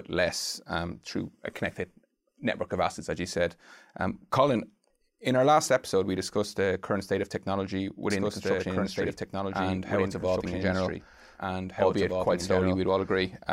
less um, through a connected network of assets, as you said. Um, Colin, in our last episode, we discussed the current state of technology within the construction industry and how it's evolving in general albeit quite slowly, we'd all agree.